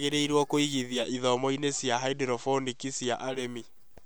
yagĩrĩirũo kuĩgĩthia ithomo-inĩ cia Haindorobonĩki cia arĩmi